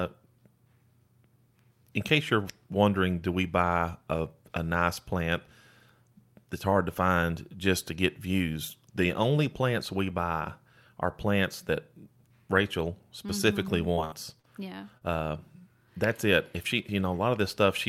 in case you're wondering, do we buy a, a nice plant that's hard to find just to get views? The only plants we buy are plants that Rachel specifically mm-hmm. wants. Yeah. Uh, that's it. If she, you know, a lot of this stuff she's